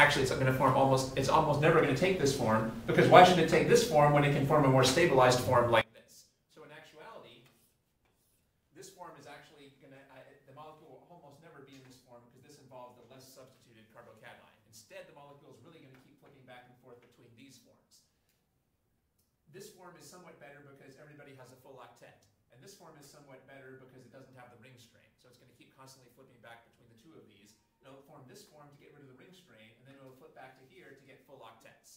actually is going to form almost, it's almost never going to take this form, because why should it take this form when it can form a more stabilized form like this? So in actuality, this form is actually going to, uh, the molecule will almost never be in this form because this involves the less substituted carbocation. Instead, the molecule is really going to keep flipping back and forth between these forms. This form is somewhat better because everybody has a full octet. And this form is somewhat better because it doesn't have the ring strain. So it's going to keep constantly flipping back between the two of these. It'll form this form to get rid of the ring strain, and then it'll flip back to here to get full octets.